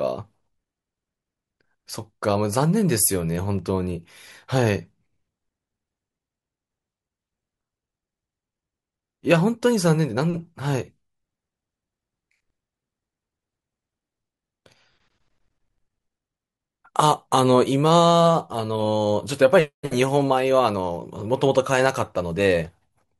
か。そっか。もう残念ですよね、本当に。はい。いや、本当に残念で、なん、はい。あ、あの、今、あの、ちょっとやっぱり日本米は、あの、もともと買えなかったので、